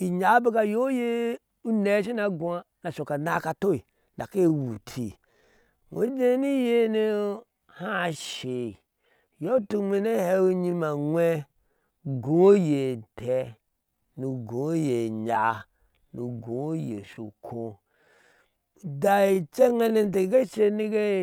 inyaa bik ayee oye, unɛɛ shina gua ni ashok a nak atoi dak ewuti. iŋoo ujɛɛ ni iyeno haa shei, iyɔɔ ituk imee ni a hewinyime agwee ma gɔɔ oyee antɛɛ ni ugɔɔ oye e inyaa ni ugoɔ oye shu ukɔ in da incɛŋhane inte ke sher ni ke